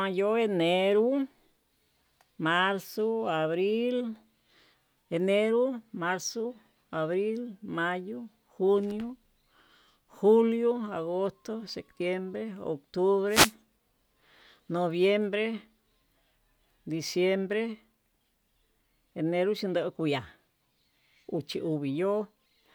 kuan enero marzo, abril, enero, marzo, abril, mayo, junio, julio, agosto, septiembre, octubre, noviembre, diciembre, enero chindo kuya'á uchi uvii yo'o